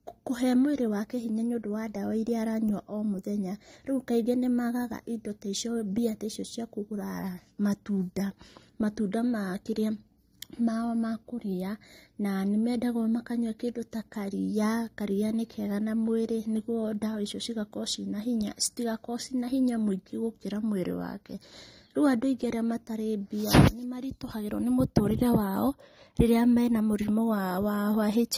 ,kũhe mwĩrĩ wake hinya nĩ ũndũ wa ndawa iria aranywa o mũthenya, rĩu kaingĩ nĩ magaga indo ta icio, mbia taicio cia kũgũra matunda, matũnda ma kĩrĩa, mao ma kũrĩa, na nĩ mendagwo makanyua kĩndũ ta karia, karia nĩ kega na mwĩrĩ, nĩguo ndawa icio cigakoro cĩna hinya, citigakorwo cĩna hinya mwĩingĩ gũkĩra mwĩrĩ wake, rĩu andũ aingĩ matarĩ mbia, nĩ maritũhagĩrwo nĩ mũtũrĩre wao, rĩrĩa mena mũrimũ wa wa HIV,